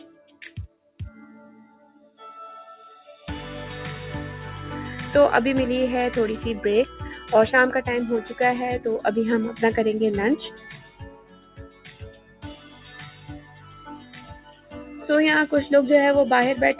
सो so, अभी मिली है थोड़ी सी ब्रेक और शाम का टाइम हो चुका है तो अभी हम अपना करेंगे लंच सो so, यहाँ कुछ लोग जो है वो बाहर बैठे